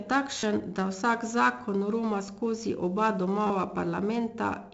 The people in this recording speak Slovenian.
takšen, da vsak zakon roma skozi oba domova parlamenta,